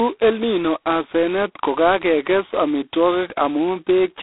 EL Nino asenet kokakekes amitwokik amu beek